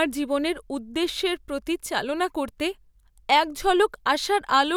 জীবনের উদ্দেশ্যের প্রতি চালনা করতে এক ঝলক আশার আলোর